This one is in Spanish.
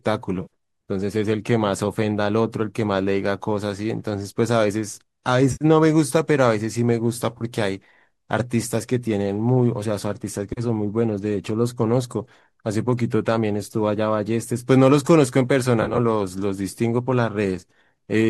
espectáculo. Entonces es el que más ofenda al otro, el que más le diga cosas y entonces pues a veces, a veces no me gusta, pero a veces sí me gusta porque hay artistas que tienen muy, o sea, son artistas que son muy buenos, de hecho los conozco. Hace poquito también estuvo allá Ballestes. Pues no los conozco en persona, ¿no? Los, los distingo por las redes.